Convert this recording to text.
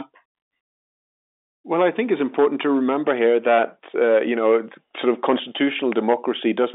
Well, I think it's important to remember here that uh, you know sort of constitutional democracy